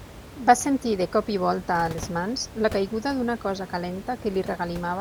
Va sentir de colp i volta a les mans la caiguda d'una cosa calenta que li regalimava